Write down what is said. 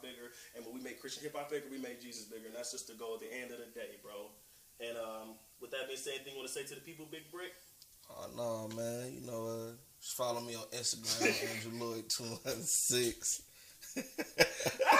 bigger, and when we make Christian hip hop bigger, we make Jesus bigger, and that's just the goal at the end of the day, bro. And um, with that being said, anything you want to say to the people, Big Brick? Oh no, man. You know, uh, just follow me on Instagram, Andrew Lloyd two one six. Because